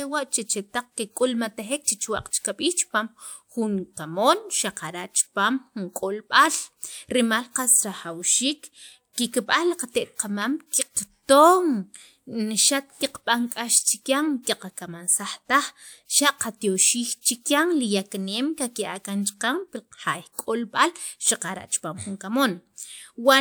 chewa' li chetaq kik'ulmatajek chi chuwaq che kab'ij chipaam jun kamoon xaqara' chipaam jun k'olb'al rimal qas rajawxiik kikb'aj li qate't qamam kikqaton ni xat qaban k'ax chikyan qaqkamasaj taj xa' qatyoxij chikyan li yakneem kikya'a kaan chaqan pi li jaay k'olb'al xaqara' chipaam jun kamoon wani'